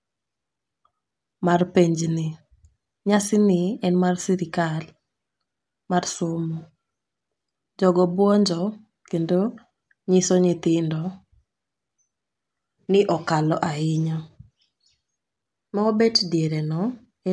mar penj ni . Nyasi ni en mar sirikal mar somo jogo buonjo kendo nyiso nyithindo ni okalo ahinya. Mobet diere no en